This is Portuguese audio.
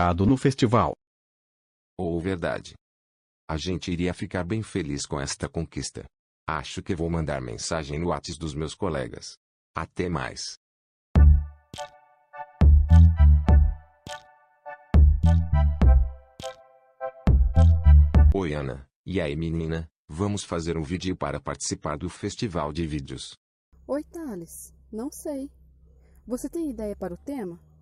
no festival? Ou oh, verdade. A gente iria ficar bem feliz com esta conquista. Acho que vou mandar mensagem no WhatsApp dos meus colegas. Até mais. Oi Ana, e aí menina, vamos fazer um vídeo para participar do festival de vídeos. Oi Thales, não sei. Você tem ideia para o tema?